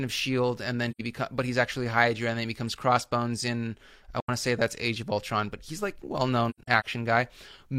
of Shield, and then become, but he's actually Hydra, and then he becomes Crossbones in I want to say that's Age of Ultron, but he's like well-known action guy.